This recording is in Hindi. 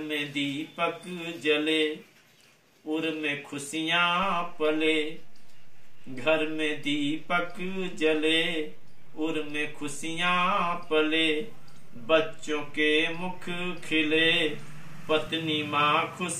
में दीपक जले उर में खुशियाँ पले घर में दीपक जले उर में खुशियाँ पले बच्चों के मुख खिले पत्नी माँ खुश